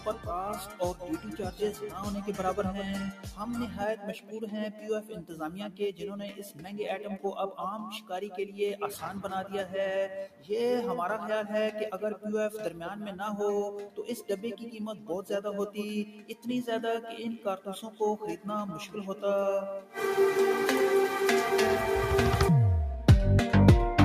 पर कास्ट और duty charges ना होने के बराबर हैं हम नहायत मशहूर हैं पीओएफ इंतजामिया के जिन्होंने इस महंगे आइटम को अब आम शिकारी के लिए आसान बना दिया है ये हमारा ख्याल है कि अगर पीओएफ दरमियान में ना हो तो इस डब्बे की कीमत बहुत ज़्यादा होती इतनी ज़्यादा कि इन कारतूसों को ख़रीदना मुश्किल होता